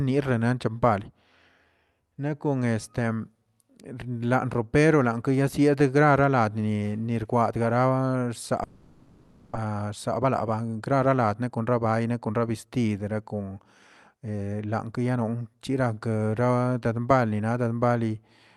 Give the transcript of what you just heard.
nierananchaꞌ, lan kon este lan ropero lan yizi degrara ladni nirkwadbara chsaba chsaa rabalaba aradne kon rabay, ra kon vestid, nra kon ran koyalon, rankra bali nadin bali